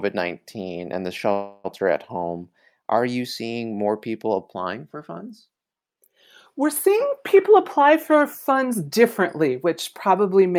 19 and the shelter at home, are you seeing more people applying for funds? We're seeing people apply for funds differently, which probably